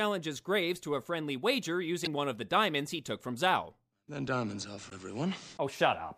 challenges Graves to a friendly wager using one of the diamonds he took from Zhao. Then diamonds are for everyone. Oh, shut up.